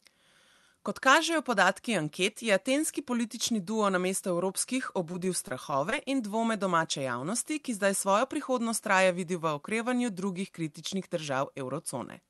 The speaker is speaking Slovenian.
Kot kažejo podatki anket, je atenski politični duo namesto evropskih obudil strahove in dvome domače javnosti, ki zdaj svojo prihodnost raje vidi v okrevanju drugih kritičnih držav evrocone.